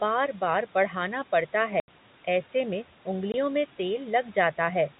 बार बार बढ़ाना पड़ता है, ऐसे में, उंगलियों में तेल लग जाता है,